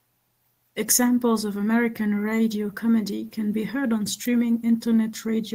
Examples of American radio comedy can be heard on streaming internet radio